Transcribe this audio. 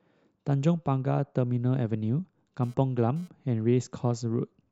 Tanjong Pagar Terminal Avenue Kampung Glam and Race Course Road